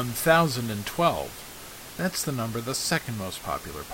1012. That's the number the second most popular